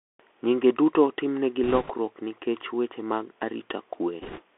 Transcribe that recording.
Nyinge duto otimnegi lokruok nikech weche mag arita kwe.